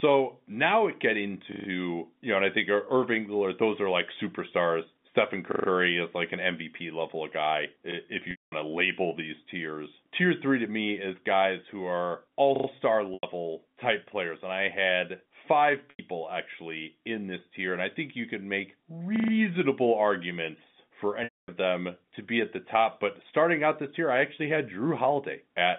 So now it get into, you know, and I think Irving, Lillard, those are like superstars. Stephen Curry is like an MVP level guy, if you want to label these tiers. Tier three to me is guys who are all star level type players. And I had five people actually in this tier. And I think you could make reasonable arguments for any of them to be at the top. But starting out this tier, I actually had Jrue Holiday at